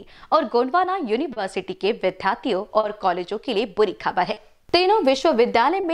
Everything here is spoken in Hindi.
और गोंडवाना यूनिवर्सिटी के विद्यार्थियों और कॉलेजों के लिए बुरी खबर है तीनों विश्वविद्यालय